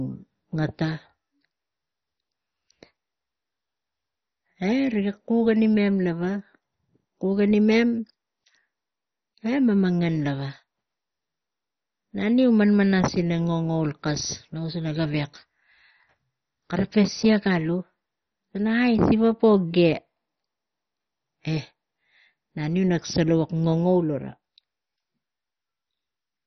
ngata eh riga kig ina mem eh mama ngan ranin manmamas ina ngangaul kas rak kus pana gavek kara peh siak alu aii siva poh yeh eh namui rak solo buk ngangaul